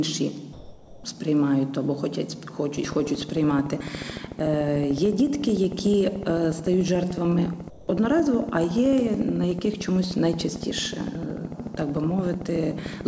інші сприймають або хочуть, хочуть, хочуть сприймати. Є дітки, які стають жертвами одноразово, а є на яких чомусь найчастіше, так би мовити,